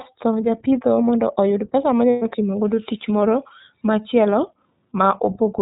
basto japitho mondo oyud pesa monyalo timogo tich moro machielo ma opogore